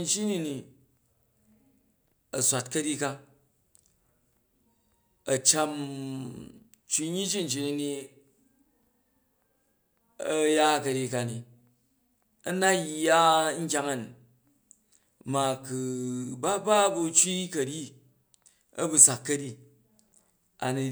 nji ni ni, a swat ka̱ryi ka, a̱ cam cunyyi ji nji ne a̱ya ka̱ryyi ka ni, a na ya nkyang a ni, ma ku ba ba ba̱ cui ka̱ryyi a̱ bu sak ka̱ryyi